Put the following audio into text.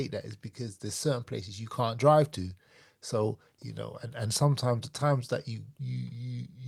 that is because there's certain places you can't drive to. So you know, and, and sometimes the times that you you you,